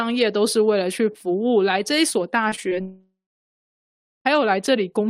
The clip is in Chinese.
商业都是为了去服务来这一所大学有来这里工